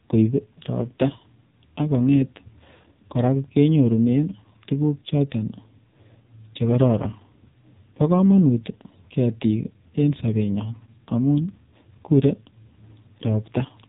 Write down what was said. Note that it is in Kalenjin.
koib ropta akonget koraa kenyorunen tuguk choton chekororon, bokomonut ketik en sobenyon amun kure ropta,